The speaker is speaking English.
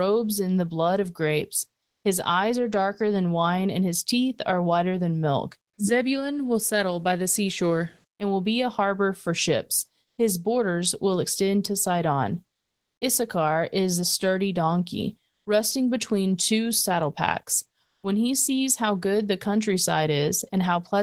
robes in the blood of grapes. His eyes are darker than wine, and his teeth are whiter than milk. Zebulun will settle by the seashore, and will be a harbor for ships. His borders will extend to Sidon. Issachar is a sturdy donkey, resting between two saddle packs. When he sees how good the countryside is and how